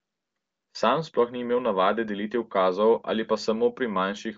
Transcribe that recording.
Sam sploh ni imel navade deliti ukazov ali pa samo pri manjših,